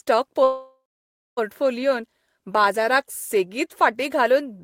stock पोर्टफोलियोन बाजाराक सेगीत फाटीं घालून